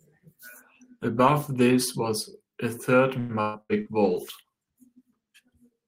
Above this was a third mudbrick vault.